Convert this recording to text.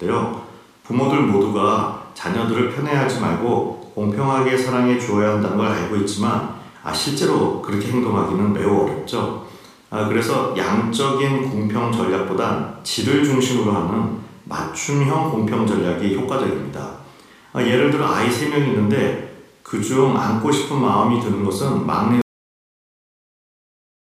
부모들 모두가 자녀들을 편애하지 말고 공평하게 사랑해 주어야 한다는 걸 알고 있지만 아, 실제로 그렇게 행동하기는 매우 어렵죠. 아, 그래서 양적인 공평 전략보단 질을 중심으로 하는 맞춤형 공평 전략이 효과적입니다. 아, 예를 들어 아이 3명이 있는데 그 중 안고 싶은 마음이 드는 것은 막내였지만